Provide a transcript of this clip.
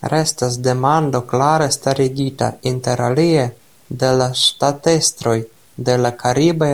Restas demando klare starigita, interalie, de la ŝtatestroj de la karibaj